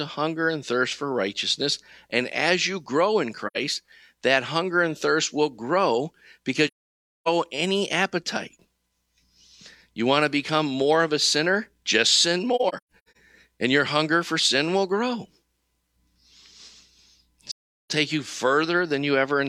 to hunger and thirst for righteousness and as you grow in Christ that hunger and thirst will grow because grow any appetite. You want to become more of a sinner? Just sin more, and your hunger for sin will grow. take you further than you ever